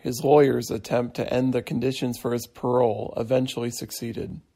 his lawyers' attempt to end the conditions for his parole eventually succeeded.